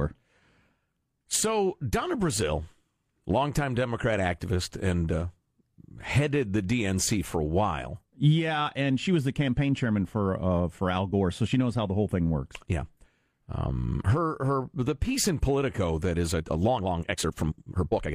So Donna Brazile, longtime Democrat activist and uh, headed the DNC for a while. Yeah, and she was the campaign chairman for uh, for Al Gore, so she knows how the whole thing works. Yeah. Um, her her the piece in Politico that is a, a long long excerpt from her book, I